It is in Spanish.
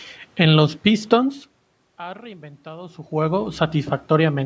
En los Pistons ha reinventado su juego satisfactoriamente.